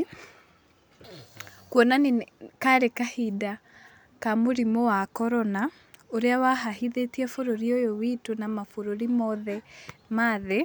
kuonania nĩ karĩ kahinda ka mũrimũ wa korona, ũria wahahithĩtie bũruri ũyũ witũ na mabũruri mothe ma thĩ.